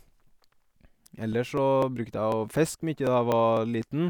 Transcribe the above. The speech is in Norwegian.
Ellers så brukte jeg å fiske mye da jeg var liten.